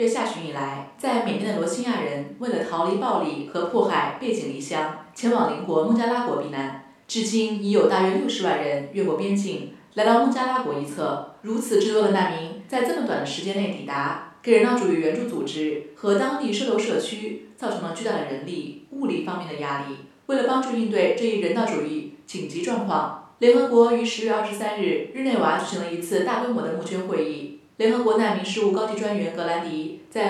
月下旬以来，在缅甸的罗兴亚人为了逃离暴力和迫害，背井离乡，前往邻国孟加拉国避难。至今已有大约六十万人越过边境，来到孟加拉国一侧。如此之多的难民在这么短的时间内抵达，给人道主义援助组织和当地收留社区造成了巨大的人力、物力方面的压力。为了帮助应对这一人道主义紧急状况，联合国于十月二十三日日内瓦举行了一次大规模的募捐会议。联合国难民事务高级专员格兰迪在